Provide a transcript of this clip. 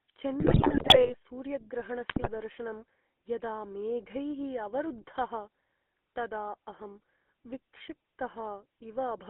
चेन्नैनगरे सूर्यग्रहणस्य दर्शनं यदा मेघैः अवरुद्धः तदा अहं विक्षिप्तः इव अभवम्।